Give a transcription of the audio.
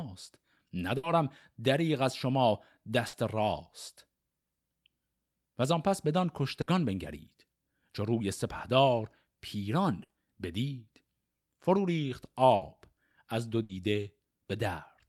شماست ندارم دریغ از شما دست راست و آن پس بدان کشتگان بنگرید چو روی سپهدار پیران بدید فرو ریخت آب از دو دیده به درد